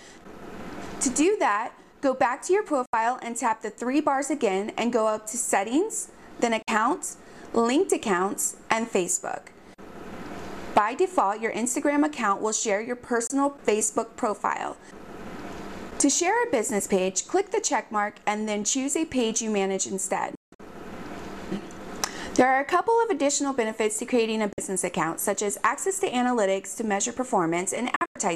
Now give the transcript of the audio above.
To do that, go back to your profile and tap the three bars again and go up to Settings, then Accounts, Linked Accounts, and Facebook. By default, your Instagram account will share your personal Facebook profile. To share a business page, click the check mark and then choose a page you manage instead. There are a couple of additional benefits to creating a business account, such as access to analytics to measure performance and advertising